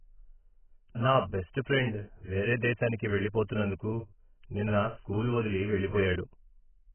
నా best friend వేరే దేశానికి వెళ్ళిపోతున్నందుకు నిన్న స్కూల్ వదిలి వెళ్లిపోయాడు.